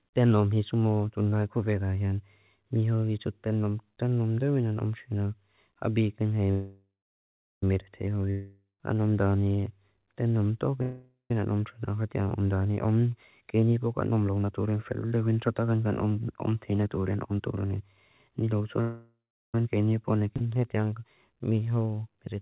Tenom hi sumo tunay kuvedahian. Miho hi sut tenom, tenom duwinan omsinak. Habikin hei merite hoi. Anom dani, tenom tokinan omsinak hatia anom dani. Om genipo kanom loo naturin feluduwin tratakan kan om, om tina turin, om turunin. Niloosuan genipo negina, hatia miho